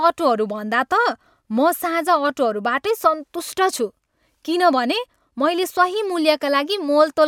अटोहरूभन्दा त, म साझा अटोहरूबाटै सन्तुष्ट छु किनभने मैले सही मूल्यका लागि मोलतोल